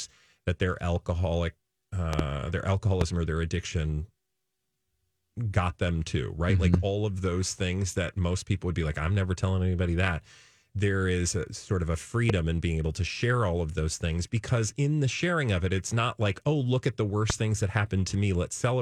that their alcoholic, uh, their alcoholism or their addiction got them to, right? Mm-hmm. Like all of those things that most people would be like, I'm never telling anybody that there is a, sort of a freedom in being able to share all of those things because in the sharing of it, it's not like, oh, look at the worst things that happened to me. Let's celebrate